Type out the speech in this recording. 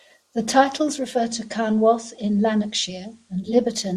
The titles refer to Carnwath in Lanarkshire, and Liberton